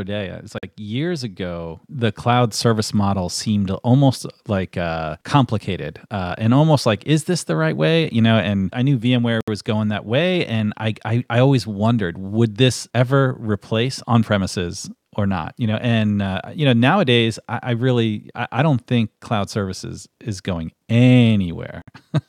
day. It's like years ago the cloud service model seemed almost like uh, complicated uh, and almost like is this the right way? You know, and I knew VMware was going that way, and I, I, I always wondered would this ever replace on premises or not you know and uh, you know nowadays i, I really I, I, don't think cloud services is going anywhere.